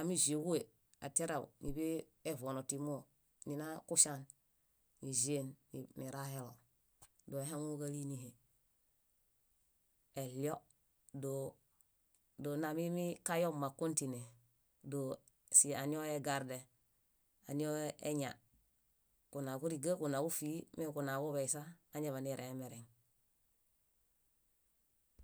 ámiĵeġue atiarau níḃe evono tímo nina kuŝan niĵien nirahelo. Dóo ahaŋu kálinie. Eɭio dóo namimi kayo mma kõtine dóo sianoegarde, anoeeña kúnaġufiġi mem kúnaġuḃey sa añaḃanirẽemereŋ.